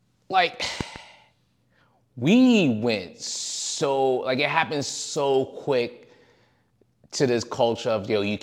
Like we went so like it happened so quick to this culture of yo, you